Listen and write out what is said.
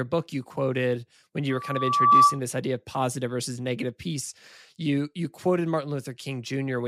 book you quoted when you were kind of introducing this idea of positive versus negative peace you you quoted Martin Luther King Jr when